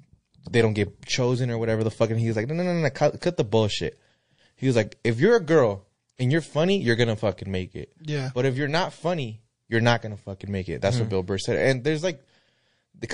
they don't get chosen or whatever the fuck." And he was like, "No, no, no, no, cut, cut the bullshit." He was like, "If you're a girl and you're funny, you're gonna fucking make it. Yeah. But if you're not funny, you're not gonna fucking make it." That's mm-hmm. what mm. Bill Burr said. And there's like because